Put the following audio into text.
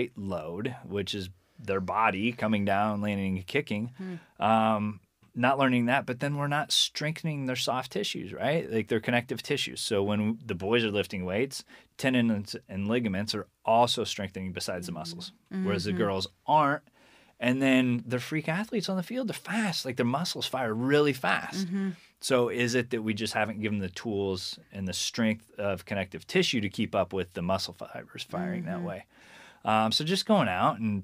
load, which is their body coming down, landing, and kicking. Mm. Um, not learning that, but then we're not strengthening their soft tissues, right? Like their connective tissues. So when the boys are lifting weights, tendons and ligaments are also strengthening besides mm-hmm. the muscles, mm-hmm. whereas mm-hmm. the girls aren't. And then they're freak athletes on the field. They're fast, like their muscles fire really fast. Mm-hmm. So is it that we just haven't given the tools and the strength of connective tissue to keep up with the muscle fibers firing mm-hmm. that way? Um, so just going out and